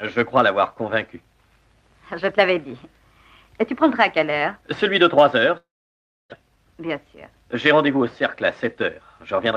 Je crois l'avoir convaincu. Je te l'avais dit. Et tu prendras à quelle heure Celui de 3 heures, Bien sûr. J'ai rendez-vous au cercle à 7 heures. Je reviendrai